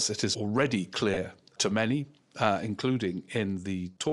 it is already clear to many, uh, including in the